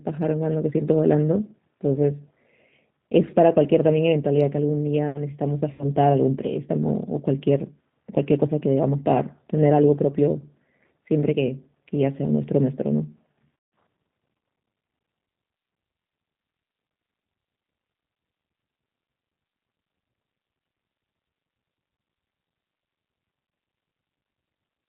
pájaro en mano que ciento volando, entonces es para cualquier también eventualidad que algún día necesitamos afrontar algún préstamo o cualquier, cualquier cosa que debamos pagar, tener algo propio siempre que, que ya sea nuestro, nuestro, ¿no?